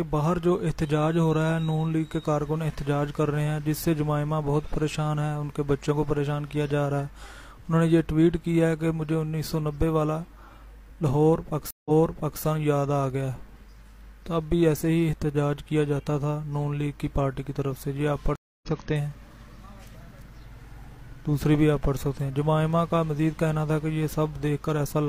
बाहर जो एहतजाज हो रहा है नून लीग के कारकुन एहतजाज कर रहे हैं जिससे जमाइमा बहुत परेशान है उनके बच्चों को परेशान किया जा रहा है उन्होंने ये ट्वीट किया है कि मुझे 1990 वाला लाहौर पाकिस्तान याद आ गया तब तो भी ऐसे ही एहतजाज किया जाता था नून लीग की पार्टी की तरफ से ये आप पढ़ सकते हैं दूसरी भी आप पढ़ सकते हैं जमायमा का मज़ीद कहना था कि ये सब देखकर ऐसा